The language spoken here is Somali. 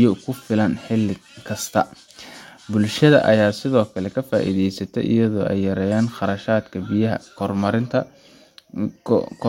biyo ku filan xilli kasta Bulshada ayaa sidoo kale ka faa’iideysa, iyadoo ay yaraanayaan khasaarada biyaha,